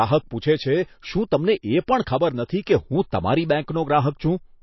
ગ્રાહક પૂછે છે, શું તમને એ પણ ખબર નથી કે હું તમારી બેંકનો ગ્રાહક છું?